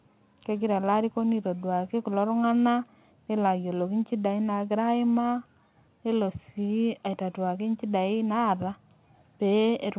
keloito ele arikoni aitaduaki nelo aliki nchidai naima nelo aitatuaki nchidai naata peetumoki